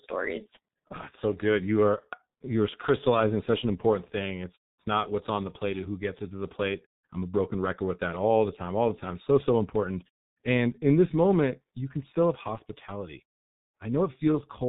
stories. Oh, it's so good. You are you're crystallizing such an important thing. It's it's not what's on the plate or who gets it to the plate. I'm a broken record with that all the time, all the time. So so important. And in this moment, you can still have hospitality. I know it feels